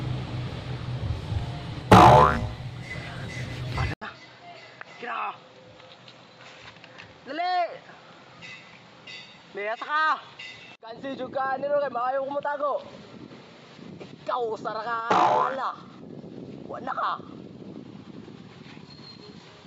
ada nah kita dali biasa ka kansi juga nilo kay maayaw kumutago ikaw saraka wala